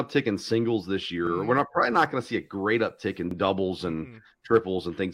uptick in singles this year. Mm-hmm. We're not, probably not going to see a great uptick in doubles and mm-hmm. triples and things